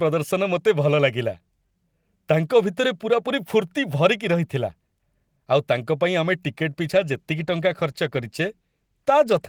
ପ୍ରଦର୍ଶନ ମୋତେ ଭଲ ଲାଗିଲା। ତାଙ୍କ ଭିତରେ ପୂରାପୁରି ଫୁର୍ତ୍ତି ଭରିକି ରହିଥିଲା, ଆଉ ତାଙ୍କ ପାଇଁ ଆମେ ଟିକେଟ୍‌ ପିଛା ଯେତିକି ଟଙ୍କା ଖର୍ଚ୍ଚ କରିଚେ ତା'